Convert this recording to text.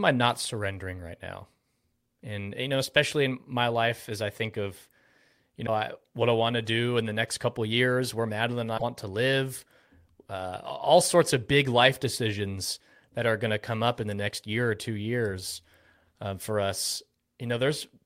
I not surrendering right now? And, you know, especially in my life, as I think of, you know, I, what I want to do in the next couple years, where Madeline and I want to live, uh, all sorts of big life decisions that are going to come up in the next year or two years um, for us. You know, there's